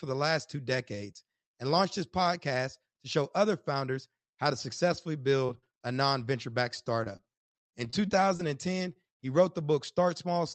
for the last two decades and launched his podcast to show other founders how to successfully build a non venture backed startup. In 2010, he wrote the book Start Small,